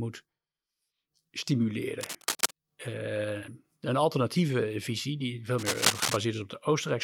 moet stimuleren. Eh, een alternatieve visie, die veel meer gebaseerd is op de Oostenrijkse